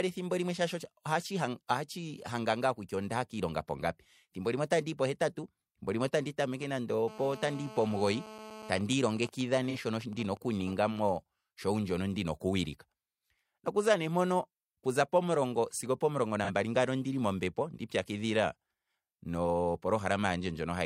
shaashi ethimbo limwe oha- ohatshi ha- ohatshi adha ngaa kutya ondaha kiilonga pongapi, thimbo limwe andihi pohetatu thimbo limwe ota- otandi hi nande opomugoyi, tandi ilongekidha shono ndina okuninga mo show ndjono ndina oku wilika, nokuza ne mpono okuza pomulongo sigo opomulongo nambali ngano ondili mombepo, ndi pyakidhila no program handje ndjono hahi